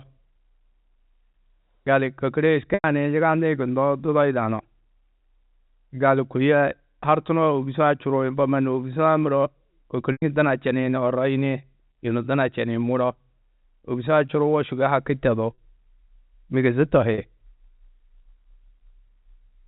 gali kôkore êska-ã ni yigani-ĩ gunnó dudo yidanú. Gali kôi a hartunoo ôbusu-ã čurui, mbo mannu ôbusu-ã muro kôkori-ĩ hi duna čeni ni oroyini. Yunu duna čenĩ muro. Ôbusu-ã čuruwo sûgoi haki tedú migizi tohî.